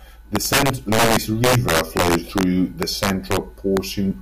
The Saint Louis River flows through the central portion